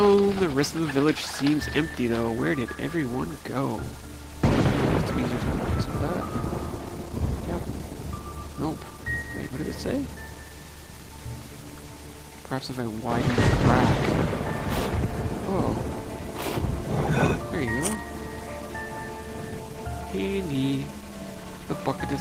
home. The rest of the village seems empty, though. Where did everyone go? no, tweezers are nice that. Yep. Nope. Wait, what did it say? Perhaps if I widen the crack. Oh. The bucket is